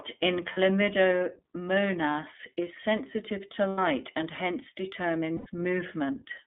in chlamydomonas is sensitive to light and hence determines movement.